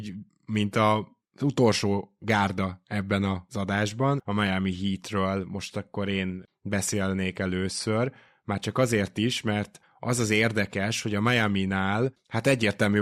mint a az utolsó gárda ebben az adásban, a Miami Heatről most akkor én beszélnék először, már csak azért is, mert az az érdekes, hogy a Miami-nál hát egyértelmű